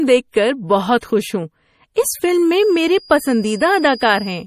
دیکھ کر بہت خوش ہوں۔ اس فلم میں میرے پسندیدہ اداکار ہیں۔